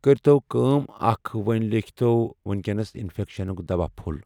کٔرۍ تو کٲم اَکھ وۄنۍ لیٖکھِتو ؤنۍکٮ۪نس اِنفیکشَنُک دَوا پھوٚلہ۔